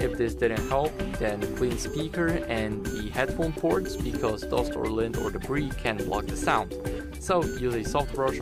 if this didn't help, then clean speaker and the headphone ports because dust or lint or debris can block the sound. So use a soft brush